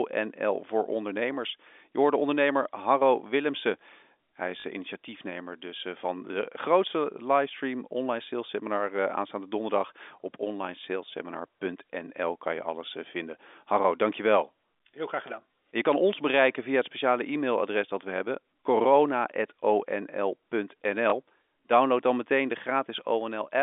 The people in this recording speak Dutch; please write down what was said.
ONL voor ondernemers. Je hoorde ondernemer Harro Willemsen. Hij is eh, initiatiefnemer dus eh, van de grootste livestream online sales seminar eh, aanstaande donderdag. Op onlinesalesseminar.nl kan je alles vinden. Harro, dankjewel. Heel graag gedaan. Je kan ons bereiken via het speciale e-mailadres dat we hebben, corona.onl.nl. Download dan meteen de gratis ONL-app